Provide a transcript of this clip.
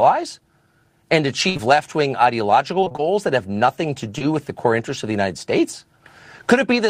allies and achieve left wing ideological goals that have nothing to do with the core interests of the United States? Could it be